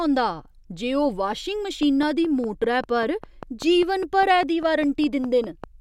औंदा जे ओह् वाशिंग मशीना दी मोटरै पर जीवन भरै दी वारंटी दिंदे न।